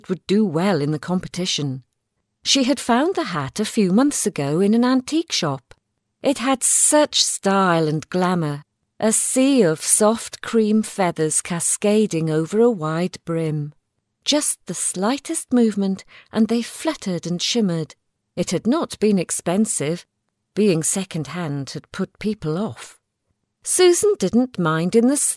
it would do well in the competition. She had found the hat a few months ago in an antique shop. It had such style and glamour, a sea of soft cream feathers cascading over a wide brim. Just the slightest movement, and they fluttered and shimmered. It had not been expensive. Being second hand had put people off. Susan didn't mind in the